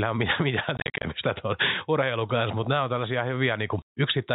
on mitään, mitään tekemistä tuon urheilun kanssa, mutta nämä on tällaisia hyviä niin yksittäisiä